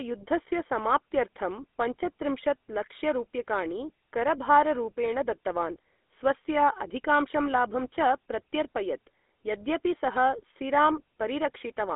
युद्धस्य समाप्त्यर्थं पञ्चत्रिंशत् लक्षरूप्यकाणि करभाररूपेण दत्तवान्, स्वस्य अधिकांशं लाभं च प्रत्यर्पयत्, यद्यपि सः सिराम् परिरक्षितवान्।